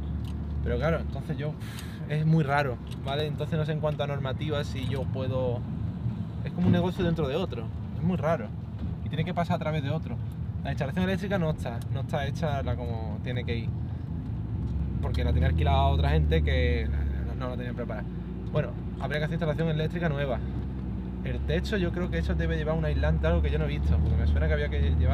pero claro, entonces yo, es muy raro, ¿vale? Entonces no sé en cuanto a normativas si yo puedo, es como un negocio dentro de otro, es muy raro, y tiene que pasar a través de otro. La instalación eléctrica no está, no está hecha la como tiene que ir porque la tenía alquilada a otra gente que no la tenía preparada. Bueno, habría que hacer instalación eléctrica nueva. El techo yo creo que eso debe llevar un aislante, algo que yo no he visto, porque me suena que había que llevar